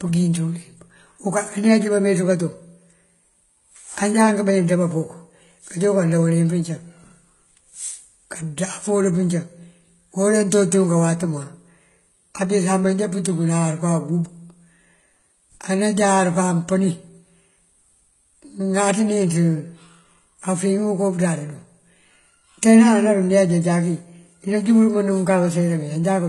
pëngiŋ ţí uleemp. Unkaka kaneej bámeeţú kato anjá ank bayënţ abá pok kajá bëkël ndawëlin pëncëŋ kandaf wël pëncëŋ karu nantoti wël kawat muwáan. Adina abajá pëntúk náar náabuk anajá ar pëni ŋáaţ nin afíŋ unkopëţaţ dun. Teena aruneej ajákin iyiŋ ţinjí wun mënkaseremí, ajákul